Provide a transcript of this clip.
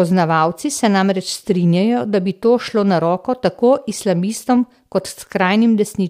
Poznavalci se namreč strinjajo, da bi to šlo na roko tako islamistom kot skrajnim